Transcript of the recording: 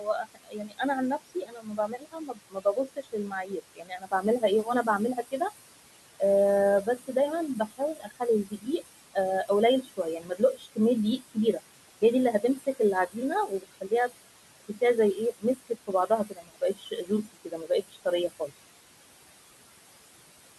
هو إح- يعني انا عن نفسي انا ما بعملها ما ب- ما ببصش للمعايير يعني انا بعملها ايه وانا بعملها كده أه بس دايما بحاول اخلي الدقيق آه، قليل شويه يعني ما ادلقش كميه دقيق كبيره هي دي اللي هتمسك العجينه وبتخليها تحسيها زي ايه مسكت في بعضها كده ما بقتش جوسي كده ما بقتش طريه خالص